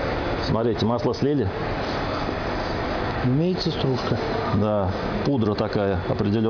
Смотрите, масло слили. Имеется стружка. Да, пудра такая определенная.